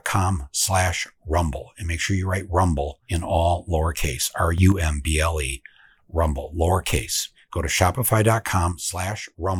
slash rumble. And make sure you write rumble in all lowercase, R-U-M-B-L-E, rumble, lowercase. Go to shopify.com slash